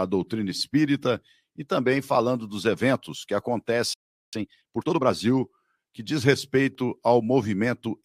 doutrina espírita e também falando dos eventos que acontecem por todo o Brasil que diz respeito ao movimento